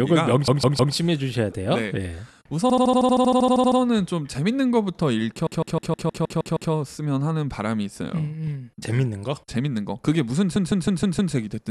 이걸 명심해 주셔야 돼요. 네. 네. 우선은 좀 재밌는 거부터 읽혔으면 하는 바람이 있어요. 음, 음. 재밌는 거? 재밌는 거. 그게 무슨 책이 됐든지